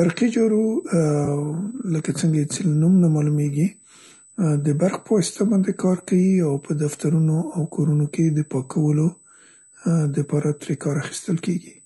برقي جارو ا، ا، لکه څنګه یې څې له نوم نه معلومیګي د برق په واسطه باندې کار کیي او په دفترونو او کورنو کې د پاکولو دپاره ترې کار اخیستل کیګي.